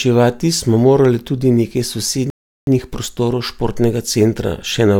Prezračevati smo morali tudi nekaj sosednjih prostorov športnega centra, še